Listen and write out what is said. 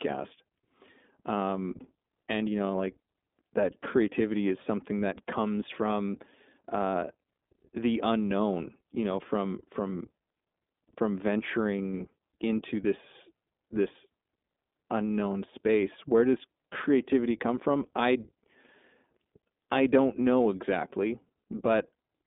podcast. Um, and, you know, like that creativity is something that comes from uh, the unknown, you know, from, from, from venturing into this, this unknown space. Where does creativity come from? I, I don't know exactly, but